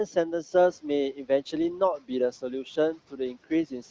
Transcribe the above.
sentences may eventually not be the solution to the increase in such